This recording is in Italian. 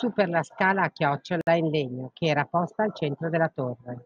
per la scala a chiocciola in legno che era posta al centro della torre.